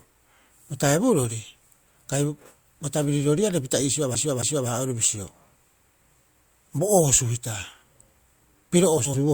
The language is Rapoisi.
Bo taiburori kai bo tabiriroriarei pita iisio aba- haaoero bisio, bo oosu hita, piro oosu